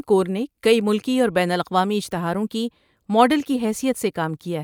کور نے کئی ملکی اور بین الاقوامی اشتہاروں کی ماڈل کی حیثئت سے کام کیا